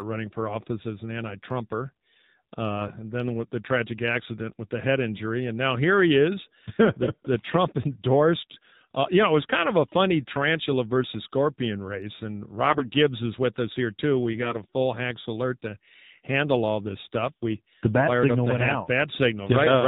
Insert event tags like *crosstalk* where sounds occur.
running for office as an anti Trumper. Uh, and then with the tragic accident with the head injury, and now here he is, *laughs* the, the Trump endorsed. Uh, you know, it was kind of a funny tarantula versus scorpion race, and Robert Gibbs is with us here too. We got a full hacks alert to handle all this stuff. We the bat signal the went hat, out. Bat signal, yeah, right,